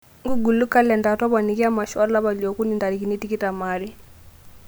ngugulo kalenda toponiki emasho olapa li okuni ntarikini tikitam aare